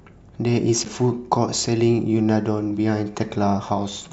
There IS Food Court Selling Unadon behind Thekla's House